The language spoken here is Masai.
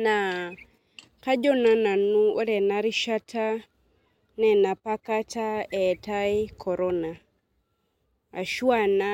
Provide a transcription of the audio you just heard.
kano naa nanu ore ena rishata naa enapa kata eetai korona ashua naa